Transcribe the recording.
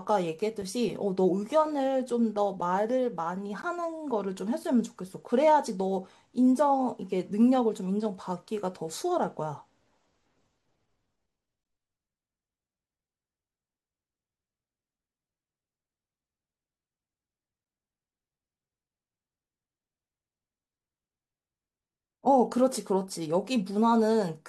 아까 얘기했듯이, 어, 너 의견을 좀 더 말을 많이 하는 거를 좀 해주면 좋겠어. 그래야지 너 인정, 이게 능력을 좀 인정받기가 더 수월할 거야. 어, 그렇지, 그렇지. 여기 문화는